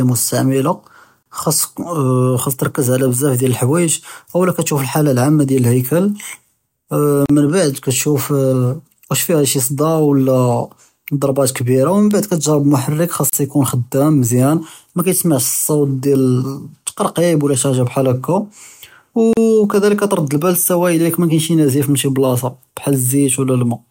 מסתעמלה, כתרכּז עלא בזאף דאלחיוואיג', אול כתשוף אלחאלה אלעאמה דיאל אלהיקֶל, מןבעד כתשוף שי צדא ולא דרבּאת כבירא, מבּעד כתחרבּ אלמחרכ חאצו יכון חדאם מזיאן מכּישמעש צות דיאל תקּרקּיבּ ולא חאגה בחאל האכּא, וכּדאלך תרד בּאלכ עלא אלסואיל אדא כאן שי נזיף מן שי בּלאצע בחאל אזזית ולא אלמא.